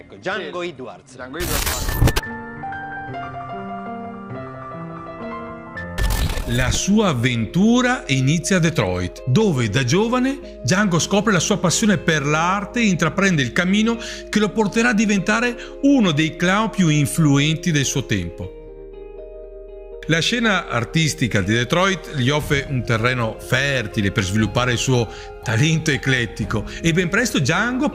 ecco, Django sì. Edwards. Django Edwards. La sua avventura inizia a Detroit, dove da giovane Django scopre la sua passione per l'arte e intraprende il cammino che lo porterà a diventare uno dei clown più influenti del suo tempo. La scena artistica di Detroit gli offre un terreno fertile per sviluppare il suo talento eclettico e ben presto Django